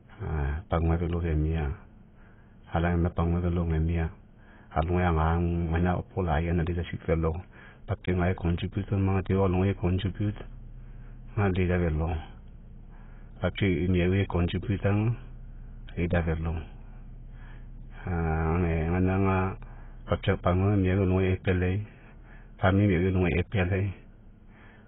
pagua velo femia. Ala ogeoma pagua velo ogemia. Alogai agu, gaina opolai, gaina velo. Papiau ga e oma, deo alogai e ga velo. Papiau ei mauai e aga velo. gaina ga, papiau pagua aga miau alogai, epealai. miaui alogai epealai,